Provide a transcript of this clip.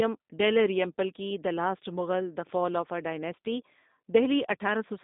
Dalrymple کی the last Mughal the fall of a dynasty, Delhi اٹھارہ سو